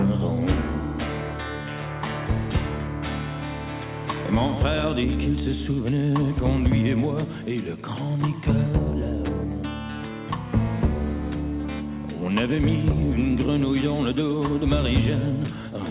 Garonne. mon frère dit qu'il se souvenait qu'on lui et moi et le grand Nicolas. On avait mis une grenouille dans le dos de Marie-Jeanne un